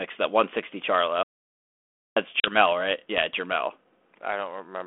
mixed up. 160 Charlo. That's Jermel, right? Yeah, Jermel. I don't remember.